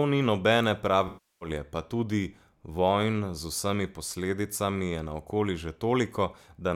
ni nobene prave pa tudi vojn z vsemi posledicami je naokoli že toliko, da